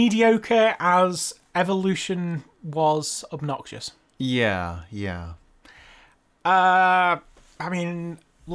mediocre as Evolution was obnoxious. Yeah, yeah. Uh, I mean,